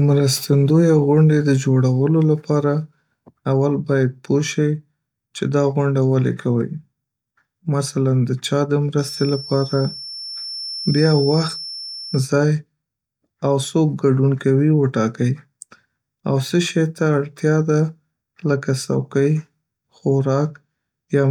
مرستندویه غونډې د جوړولو لپاره، اول باید پوه شئ چې دا غونډه ولې کوئ، مثلاً د چا د مرستې لپاره بیا وخت، ځای، او څوک ګډون کوي وټاکئ، او څه شي ته اړتیا ده لکه څوکۍ، خوراک یا